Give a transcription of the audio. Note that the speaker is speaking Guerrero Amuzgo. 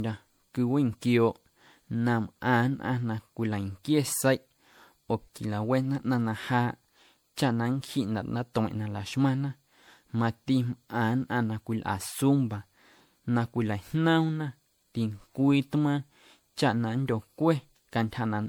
quiwinquiooꞌ na mꞌaⁿ nnꞌaⁿ na cwilanquie seiꞌ oo quilawena ꞌnaⁿ na jaaꞌ chaꞌ na nncjiꞌnaꞌ ndaatmeiⁿꞌ na laxmaⁿna mati mꞌaⁿ na cwilꞌa zumba na cwilajnoomna tincwii tmaaⁿ chaꞌ na nndyocwe cantyja na